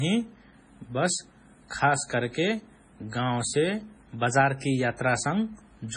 बस खासकरके गांवसे बजारकि यात्रासँग